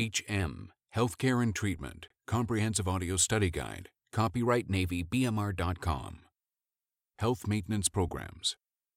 HM Healthcare and Treatment Comprehensive Audio Study Guide, copyright Navy BMR.com. Health Maintenance Programs